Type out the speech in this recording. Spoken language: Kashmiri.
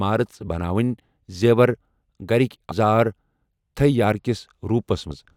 عَمارٔژ بَناوٕنۍ، زیوَر، گَرٕکۍ اَوزار، تھٔۍ یارکِس روٗپَس مَنٛز،